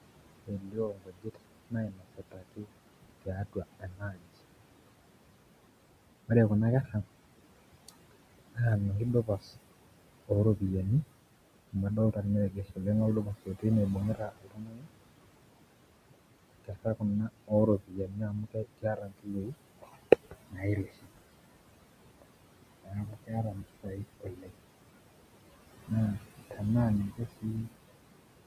elio nkujit nainosita ake tiatua enaaji. Ore kuna kerra, naa noshi dupas oropiyiani, amu adolta ormeregesh oleng lodupas otii ene oibung'ita oltung'ani, nkerra kuna oropiyiani amu keeta nkiloi, nairoshi. Neeku keeta mpisai oleng. Naa tenaa ninche si